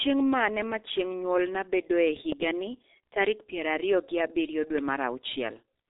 chieng' mane ma chieng' nyuolna bedoe higa ni tarik piero ariyo gi abiro dwe mar auchiel